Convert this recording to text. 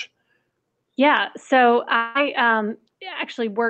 Yeah. So I um, actually work